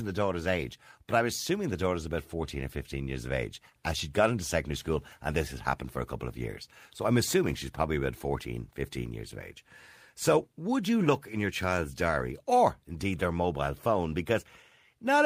the daughter's age, but I'm assuming the daughter's about 14 or 15 years of age as she'd got into secondary school and this had happened for a couple of years. So I'm assuming she's probably about 14, 15 years of age. So, would you look in your child's diary or indeed their mobile phone? Because not